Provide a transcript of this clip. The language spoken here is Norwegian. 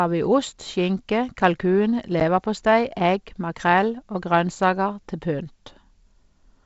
har vi ost, skinke, kalkun, leverpostei, egg, makrell og grønnsaker til pynt.